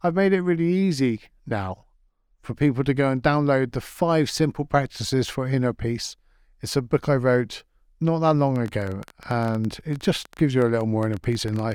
I've made it really easy now for people to go and download the five simple practices for inner peace. It's a book I wrote not that long ago, and it just gives you a little more inner peace in life.